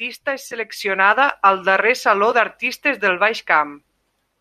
l’artista és seleccionada al darrer Saló d’Artistes del Baix Camp.